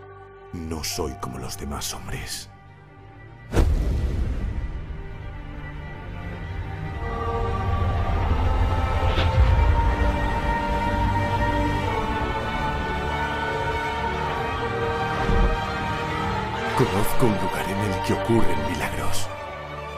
no soy como los demás hombres. Conozco un lugar en el que ocurren milagros